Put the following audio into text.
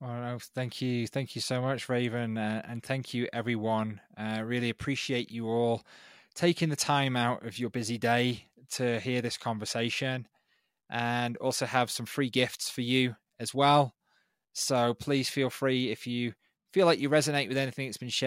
Well, thank you. Thank you so much, Raven. Uh, and thank you, everyone. Uh, really appreciate you all taking the time out of your busy day to hear this conversation and also have some free gifts for you as well. So please feel free if you feel like you resonate with anything that's been shared